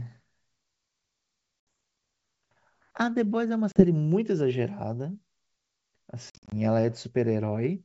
Ah, The Boys é uma série muito exagerada, assim. Ela é de super-herói,